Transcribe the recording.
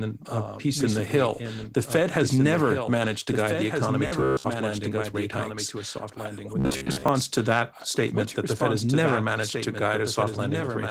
uh, recently in a piece in The Hill. The Fed has never managed to guide the economy to a soft landing with rate hikes. Uh, what's your response to that statement that the Fed has never managed to guide a soft landing with rate